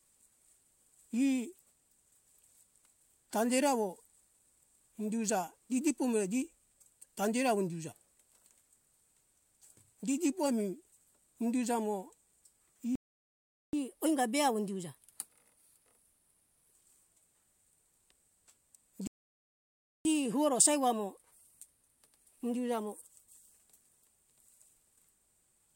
e tanderawo mundiuja didi pumere di tanderawo indi euja didi puami indi euja mo e oigabe awo indi euja di horo saiwa mo indi euja mo